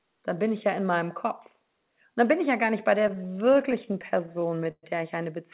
dann bin ich ja in meinem Kopf. Und dann bin ich ja gar nicht bei der wirklichen Person, mit der ich eine